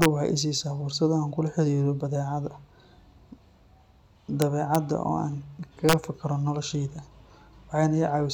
waxay i siisaa fursad aan kula xiriiro dabeecadda oo aan kaga fakaro noloshayda, waxayna i caawisaa